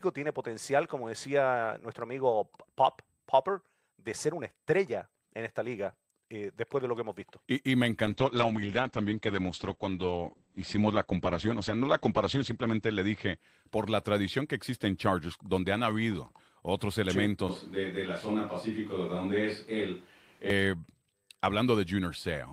tiene potencial, como decía nuestro amigo Pop, Popper, de ser una estrella en esta liga. Eh, después de lo que hemos visto. Y, me encantó la humildad también que demostró cuando hicimos la comparación, o sea, no la comparación, simplemente le dije, por la tradición que existe en Chargers, donde han habido otros elementos de, la zona pacífico, de donde es él, eh, hablando de Junior Seo,